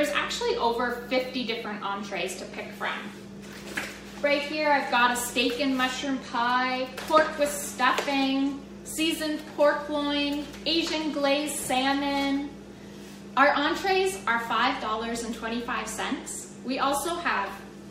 There's actually over 50 different entrees to pick from. Right here, I've got a steak and mushroom pie, pork with stuffing, seasoned pork loin, Asian glazed salmon. Our entrees are $5.25. We also have